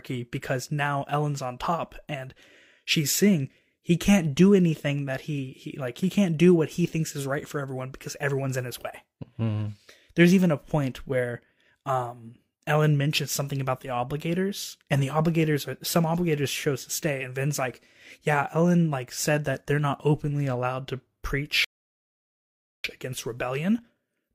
because now Elend's on top and she's seeing he can't do anything that he, he like he can't do what he thinks is right for everyone because everyone's in his way. Mm-hmm. There's even a point where um Elend mentions something about the obligators, and the obligators are some obligators chose to stay, and Vin's like, yeah, Elend like said that they're not openly allowed to preach against rebellion,